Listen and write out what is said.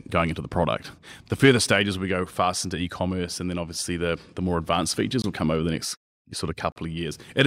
going into the product. The further stages we go fast into e-commerce, and then obviously the the more advanced features will come over the next sort of couple of years. It